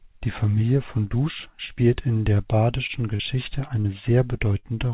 Die Familie von Dusch spielte in der badischen Geschichte eine sehr bedeutende